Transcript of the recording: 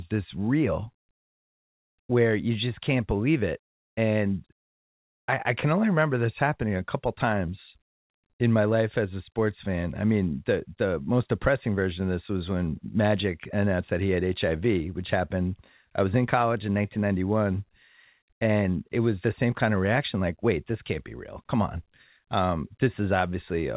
this real? Where you just can't believe it. And I, I can only remember this happening a couple times in my life as a sports fan. I mean, the the most depressing version of this was when Magic announced that he had HIV, which happened. I was in college in 1991, and it was the same kind of reaction. Like, wait, this can't be real. Come on, um, this is obviously a